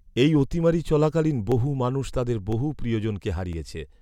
এই অতিমারী চলাকালীন বহু মানুষ তাদের বহু প্রিয়জনকে হারিয়েছে।